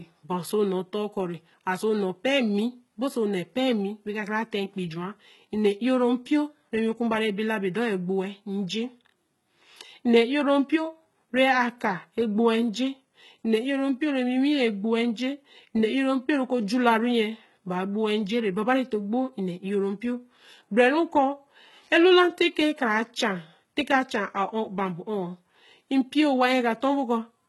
ka ba so nee tor cure aso nee pee mimi ba so nee pee mmi wen ka kara ta epeii ju wa nee e oro npio re owi kumba re be la bo dor egbo eje nee e oro npio re aka egbo we-l eje nēe ē ōro npio re ewiiwi yen egbo we-l eje nee e-oro npio ree ajula ru yen bāa gbowe-l eje re baba re egbo e nēe ē oro npio gbere ru koo a lu la tekara cha ō or ba ō oor npio owa ya ka dor bo kōo